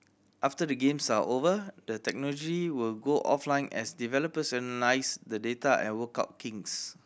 after the Games are over the technology will go offline as developers analyse the data and work out kinks